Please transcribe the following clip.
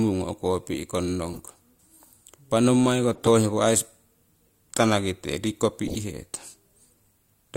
mungonoru uukorupi' kong nong kong. Impah nommai ko toohiku aii tanakite kopi' hetong